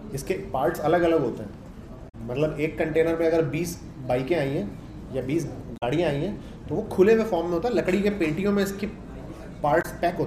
इसके पार्ट्स अलग अलग होते हैं मतलब एक कंटेनर में अगर 20 बाइकें आई हैं या 20 गाड़ियाँ आई हैं तो वो खुले हुए फॉर्म में होता है लकड़ी के पेटियों में इसके पार्ट्स पैक